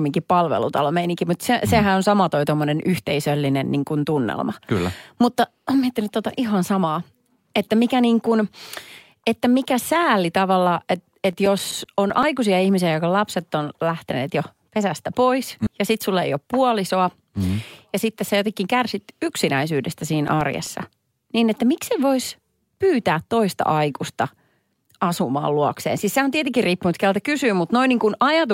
enemmänkin palvelutalomeininki. Mutta se, mm. sehän on sama toi tuommoinen yhteisöllinen niin kuin tunnelma. Kyllä. Mutta on miettinyt tota ihan samaa, että mikä niin kuin, että mikä sääli tavalla, että, että jos on aikuisia ihmisiä, joiden lapset on lähteneet jo pesästä pois ja sitten sulla ei ole puolisoa mm. ja sitten sä jotenkin kärsit yksinäisyydestä siinä arjessa – niin että miksi voisi pyytää toista aikuista asumaan luokseen. Siis se on tietenkin riippunut, keltä kysyy, mutta noin niin kuin ajatuksena,